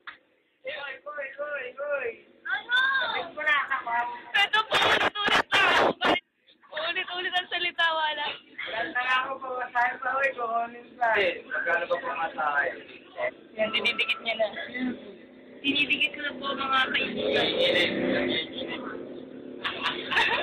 Hoy, hoy, hoy, hoy. Ano? Kapit ko na, na. Ulit-ulit ang salita, wala. Tara ako po, tayo pa uwi ko, honest lang. Hindi, magkano ba pumasahay? Eh? Yan, dinidikit niya na. Dinidikit ko na po mga kaibigan.